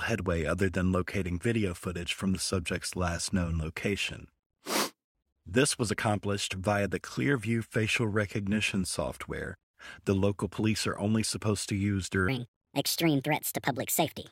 headway other than locating video footage from the subject's last known location. This was accomplished via the Clearview facial recognition software the local police are only supposed to use during extreme threats to public safety,